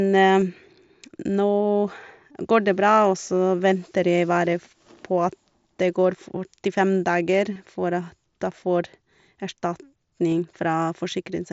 nå går det bra, og så venter jeg bare f på at det går førtifem dager, for at jeg får erstatning fra forsikringsselskapet